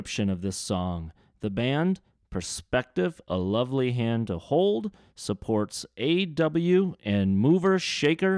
of this song. The band, Perspective, A Lovely Hand to Hold, supports AW and Mover Shaker